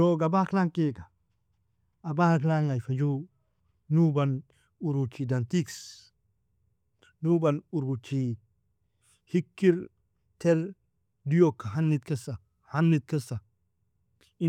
dooga abak lang kiega, abak langa ay fa jue nuban urogki dan tigs, nuban urogki hikir ter dieoka hannet kessa, hannet kessa, in